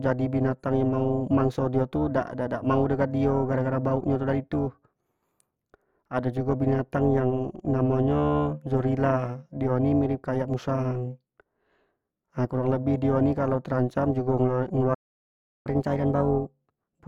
jadi binatang yang mau mangso dio tu dak mau dekat dengan dio garo- garo baauk nyo tu cam tu ado jugo binatang yang namonyo zorila, dio ni mirip kayak musang. cnah kurang lebih dio ni kalau terancam jugo ngeluarin cairan- cairan bauk